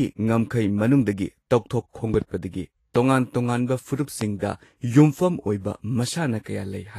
ꯉꯝꯈꯩ ꯃꯅꯨꯡꯗꯒꯤ ꯇꯧꯊꯣꯛ ꯈꯣꯝꯒꯠꯄꯗꯒꯤ ꯇꯣꯉꯥꯟ ꯇꯣꯉꯥꯟꯕ ꯐꯨꯔꯨꯞꯁꯤꯡꯗ ꯌꯨꯝꯐꯝ ꯑꯣꯏꯕ ꯃꯁꯥꯟꯅ ꯀꯌꯥ ꯂꯩ